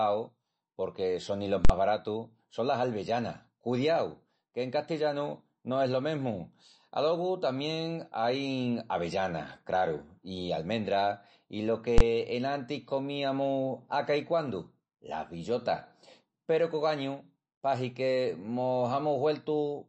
tostau, porque sonin los más baratus, son las alvellanas, cudiau, que en castillanu no es lo mesmu. Alogu tamién ain avellanas, craru, i amendras, i lo qu'enantis comiamus a caiquandu, las billotas, peru qu'ogañu pahi que mos amus güeltu